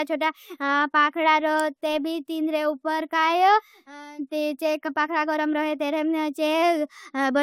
गर्म रोह चे काई